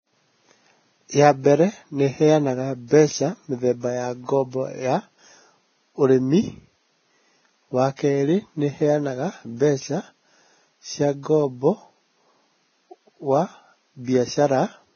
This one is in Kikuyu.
Ya mbere, nĩĩheanaga mbeca mĩthemba ya ngombo ya ũrĩmi. Wakerĩ, nĩheanaga mbeca cia ngombo wa biacara